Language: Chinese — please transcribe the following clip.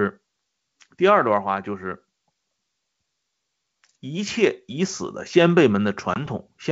是第二段话，就是一切已死的先辈们的传统，像